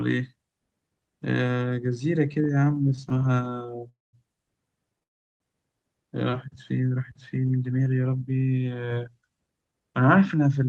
إيه آه، جزيرة كده يا عم اسمها راحت فين راحت فين من دماغي يا ربي آه، أنا عارف إنها في